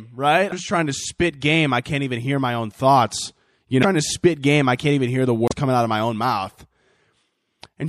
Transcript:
Right? just trying to spit game. I can't even hear my own thoughts. You trying to spit game. I can't even hear the words coming out of my own mouth. And